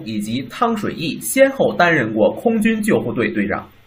以及汤水易先后担任过空军救护队队长。